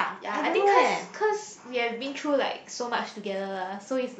yea I think cause cause we have been through like so much together lah so it's